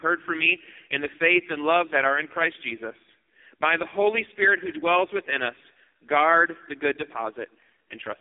heard from me and the faith and love that are in Christ Jesus. By the Holy Spirit who dwells within us, guard the good deposit entrusted